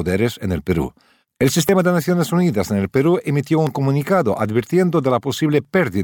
poderes en el Perú. El sistema de Naciones Unidas en el Perú emitió un comunicado advirtiendo de la posible pérdida